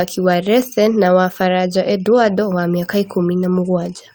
wa Resen na wa Baranja Endwando wa mĩaka ikũmi na mũgwanja.